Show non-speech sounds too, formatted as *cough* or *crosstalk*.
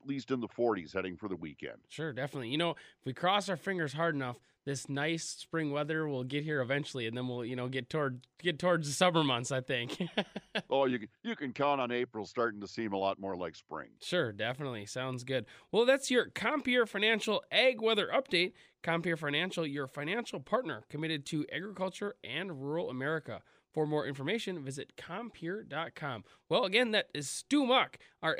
least in the 40s heading for the weekend. Sure, definitely. You know, if we cross our fingers hard enough, this nice spring weather will get here eventually, and then we'll you know get toward get towards the summer months. I think. *laughs* oh, you can, you can count on April starting to seem a lot more like spring. Sure, definitely sounds good. Well, that's your Compeer Financial Ag Weather Update. Compeer Financial, your financial partner committed to agriculture and rural America. For more information, visit compeer.com. Well, again, that is Stu Muck, our